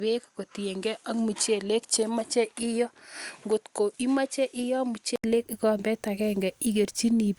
beek kotienge ak muchelek che imoche iyoo. Ngotko imoche iyoo muchelek kigombet agenge igerchini